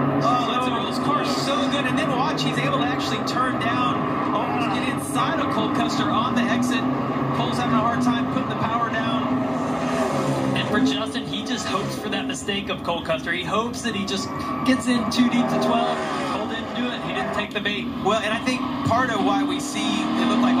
he's able to actually turn down, almost get inside of Cole Custer on the exit. Cole's having a hard time putting the power down. And for Justin, he just hopes for that mistake of Cole Custer. He hopes that he just gets in too deep to 12. Cole didn't do it. He didn't take the bait. Well, and I think part of why we see it look like